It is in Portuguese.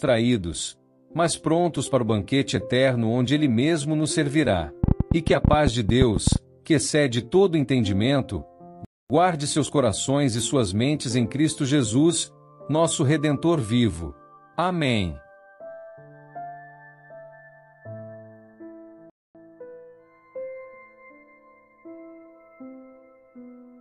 distraídos, mas prontos para o banquete eterno onde Ele mesmo nos servirá. E que a paz de Deus, que excede todo entendimento, guarde seus corações e suas mentes em Cristo Jesus, nosso Redentor vivo. Amém.